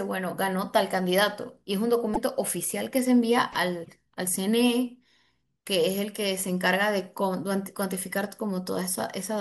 bueno, ganó tal candidato, y es un documento oficial que se envía al, al CNE, que es el que se encarga de con- cuantificar como toda esa, esa